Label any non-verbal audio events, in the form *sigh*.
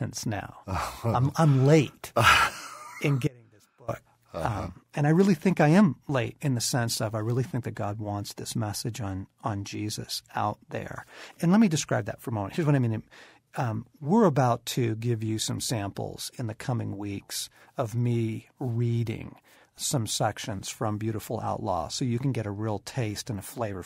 now. *laughs* Uh-huh. I'm, I'm late *laughs* in getting book. Uh-huh. Um, and I really think I am late in the sense of I really think that God wants this message on on Jesus out there. And let me describe that for a moment. Here's what I mean. Um, we're about to give you some samples in the coming weeks of me reading some sections from Beautiful Outlaw so you can get a real taste and a flavor